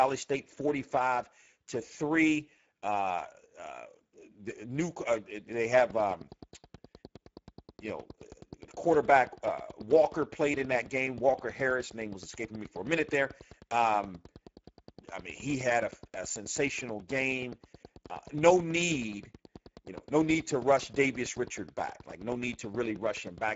Valley State, 45 to 3. Uh, uh, new, they have, um, you know, quarterback uh, Walker played in that game. Walker Harris name was escaping me for a minute there. Um, I mean, he had a, a sensational game. Uh, no need, you know, no need to rush Davis Richard back. Like no need to really rush him back,